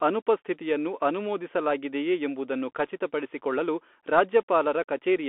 ಅನುಪಸ್ಥಿತಿಯನ್ನು ಅನುಮೋದಿಸಲಾಗಿದೆಯೆ ಎಂಬುದನ್ನು ಖಚಿತಪಡಿಸಿಕೊಳ್ಳಲು ರಾಜ್ಯಪಾಲರ ಕಚೇರಿಯನ್ನು